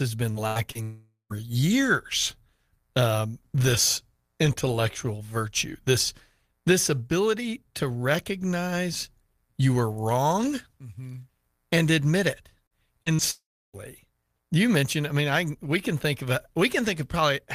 has been lacking years. Um, this intellectual virtue, this this ability to recognize you were wrong mm-hmm. and admit it. And sadly, you mentioned. I mean, I we can think of a, we can think of probably